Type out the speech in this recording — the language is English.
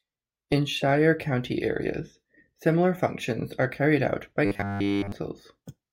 In shire county areas, similar functions are carried out by county councils.